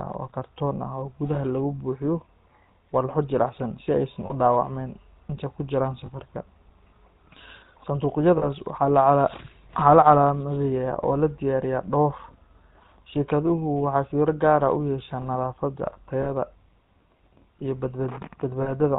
ah oo kartoon ah oo gudaha looga buuxiyo walxo jilicsan si aysan dhaawacmin intay ku jiraan safarka. Sanduuqyadaas waxaa la calaamadeeyaa oo loo diyaariyaa dhoof. Shirkaduhu waxay fiiro gaar ah u yeeshaan nadaafadda, tayada, iyo badbaadada